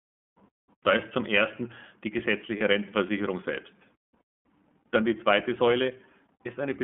Da ist zum ersten die gesetzliche Rentenversicherung selbst. Dann die zweite Säule ist eine